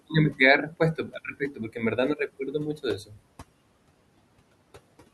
ponga a investigar respuesta al respecto, porque en verdad no recuerdo mucho de eso.